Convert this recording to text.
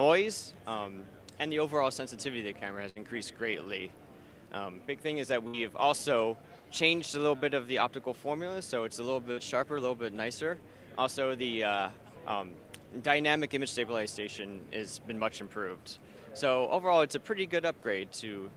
noise um, and the overall sensitivity of the camera has increased greatly um, big thing is that we've also changed a little bit of the optical formula, so it's a little bit sharper, a little bit nicer. Also, the uh, um, dynamic image stabilization has been much improved. So overall, it's a pretty good upgrade to